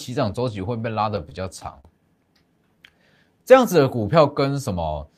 起涨周期会被拉得比较长。这样子的股票跟什么